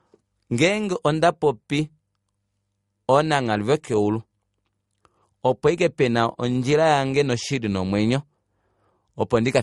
ngeenge ondapopi oonanghali vokeulu opo aike pena ondjila yange no shili nomwenyo opo ndikafike